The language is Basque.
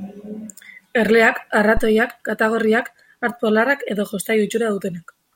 Erleak, arratoiak, katagorriak, hartz polarrak edo jostailu itxura dutenak.